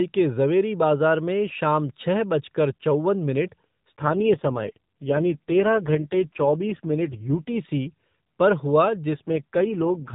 के ज़वेरी बाज़ार में शाम छः बज कर चौवन मिनट स्थानीय समय यानी तेरह घंटे चौबीस मिनट यूटीसी, पर हुआ जिसमें कई लोग